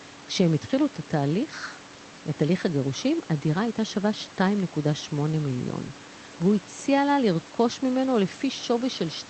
כשהם התחילו את התהליך, את הליך הגירושים, הדירה הייתה שווה 2.8 מיליון, והוא הציע לה לרכוש ממנו לפי שווי של